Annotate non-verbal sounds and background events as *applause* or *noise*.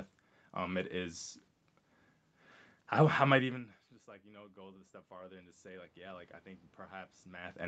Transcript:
um it is I, I might even *laughs* just like you know go the step farther and just say like yeah like i think perhaps math and